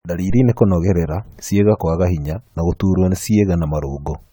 Ndariri nĩ kũnogerera, ciĩga kwaga hinya na gũturwo nĩ ciĩga na marũngo.